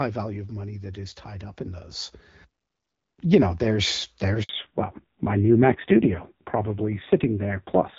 high value of money that is tied up in those. You know, there's, there's, well, my new Mac Studio probably sitting there plus